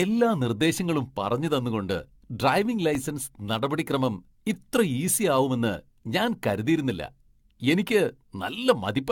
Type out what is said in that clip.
എല്ലാ നിർദ്ദേശങ്ങളും പറഞ്ഞു തന്നുകൊണ്ട് ഡ്രൈവിംഗ് ലൈസൻസ് നടപടിക്രമം ഇത്ര ഈസി ആവുമെന്ന് ഞാൻ കരുതിയിരുന്നില്ല. എനിക്ക് നല്ല മതിപ്പായി!